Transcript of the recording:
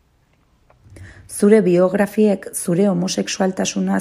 Zure biografiek zure homosexualtasuna